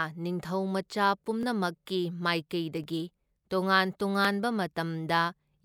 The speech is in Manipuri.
ꯅꯤꯡꯊꯧꯃꯆꯥ ꯄꯨꯝꯅꯃꯛꯀꯤ ꯃꯥꯏꯀꯩꯗꯒꯤ ꯇꯣꯉꯥꯟ ꯇꯣꯉꯥꯟꯕ ꯃꯇꯝꯗ